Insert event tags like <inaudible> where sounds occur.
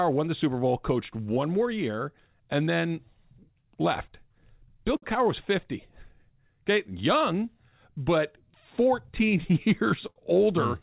won the Super Bowl, coached one more year, and then left. Bill Cowher was 50. Okay, young, but 14 <laughs> years older hmm.